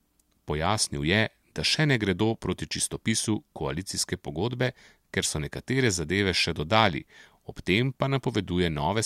Pojasnil je, da še ne gredo proti čistopisu koalicijske pogodbe, ker so nekatere zadeve še dodali, ob tem pa napoveduje nove